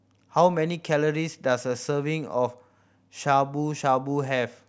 how many calories does a serving of Shabu Shabu have